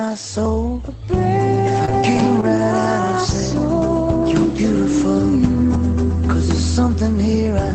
soul? If I came right out and said, you're beautiful Cause there's something here